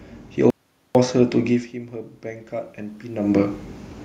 he also forced her to give him her bank card and pin number